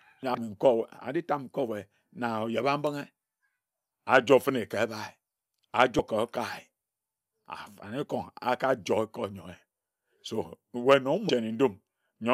yor aji tang nkae owue na oyebe-mbinghe ajor fen-ne ka ehbie, ajor ka okae, afanekong aka joi ka oyi-eh. So we nong monche ne-ndum yor